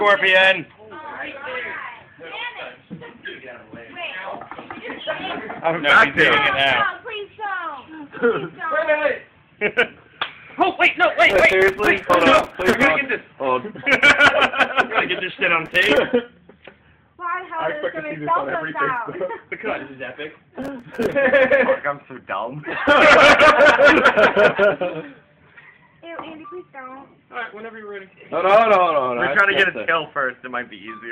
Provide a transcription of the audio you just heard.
scorpion. I'm no, not he's doing it now. No, please don't. Please don't. Wait, Oh, wait, no, wait, wait. Seriously? Wait, hold no. on. Please We're going to get this. Hold. We're going to get this shit on tape. Why the hell I is expect to see this on because this is epic. Fuck, I'm so dumb. Ew, Andy, please don't. Alright, whenever you're ready. Hold on, hold on, hold on. We're trying to get a tail first. It might be easier.